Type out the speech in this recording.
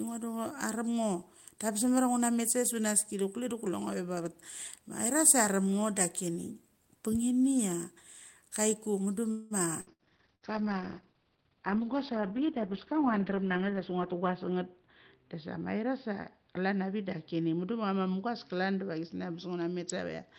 ngo. Da arem ngo da angebes mamar chia ngu na met save chia sunaski de chule dok kule ngo vevat. Maires chia arem ngo dak kini pengini itha choiku mundu ma kama amugas avangbike da angebes klan chia ngoa derem na nggat ai asik ngua tugas sengat desha maires ia klan na vik da kini mundu ma. Chama mugas klan diva schisnia angebes ngo na. Met save chia